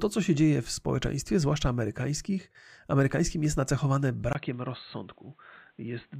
to, co się dzieje w społeczeństwie, zwłaszcza amerykańskich, amerykańskim jest nacechowane brakiem rozsądku. Jest